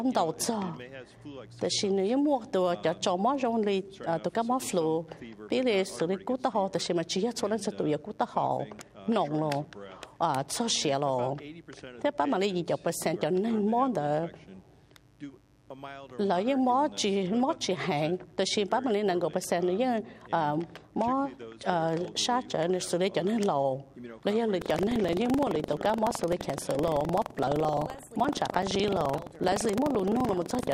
到咗。但是你一摸到就做乜用你啊？到咁乜 flow，俾你 xử lý cú tao hậu, 但是咪只一出嚟就到有 cú tao hậu，濃咯，啊出事咯。即係把埋你二十 percent 就能摸到。lợi những mó chỉ mó chỉ hạn từ khi bắt mình lên ngồi bác sĩ nữa mó sát ờ, trở nên xử lý trở nên lộ lợi những lựa trở nên lợi những mua lợi tàu cá mó xử lý chặn xử lộ mó lợi lộ mó trả cá gì lộ là gì mó lùn nô là một số trở